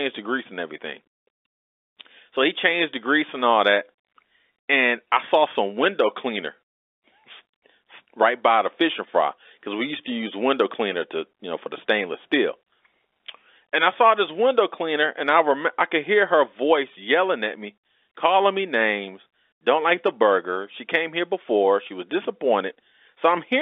change the grease and everything. So he changed the grease and all that. And I saw some window cleaner right by the fish and fry because we used to use window cleaner to, you know, for the stainless steel. And I saw this window cleaner, and I remember I could hear her voice yelling at me, calling me names. Don't like the burger. She came here before. She was disappointed. So I'm